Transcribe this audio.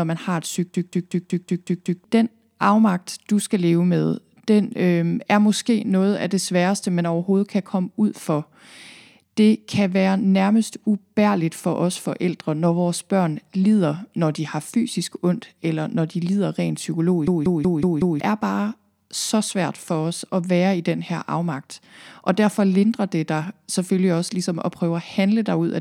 man har et sygt den afmagt, du skal leve med, den øh, er måske noget af det sværeste, man overhovedet kan komme ud for. Det kan være nærmest ubærligt for os forældre, når vores børn lider, når de har fysisk ondt, eller når de lider rent psykologisk. er bare så svært for os at være i den her afmagt. Og derfor lindrer det dig selvfølgelig også ligesom at prøve at handle dig ud af